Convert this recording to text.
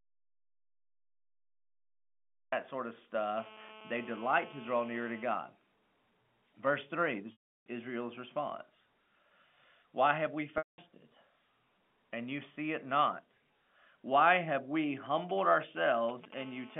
that sort of stuff. They delight to draw near to God. Verse 3, this Israel's response Why have we fasted? And you see it not. Why have we humbled ourselves and you take